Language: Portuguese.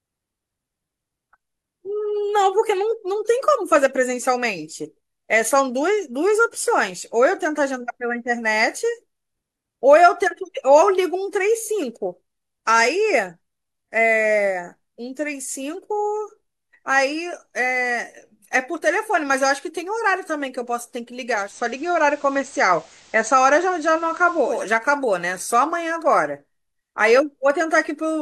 Não, porque não, não tem como fazer presencialmente. É, são duas, duas opções. Ou eu tento agendar pela internet, Ou eu tento, ou eu ligo um três cinco Aí, é, um três cinco aí é, é por telefone, mas eu acho que tem horário também que eu posso ter que ligar. Acho que só liga em horário comercial. Essa hora já, já não acabou, já acabou, né? Só amanhã agora. Aí eu vou tentar aqui pelo-